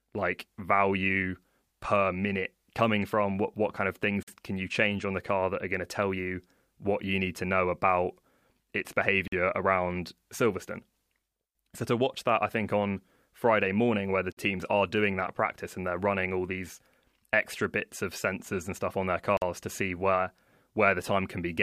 like value per minute coming from? What what kind of things can you change on the car that are going to tell you what you need to know about its behavior around Silverstone? So to watch that, I think on Friday morning where the teams are doing that practice and they're running all these extra bits of sensors and stuff on their cars to see where where the time can be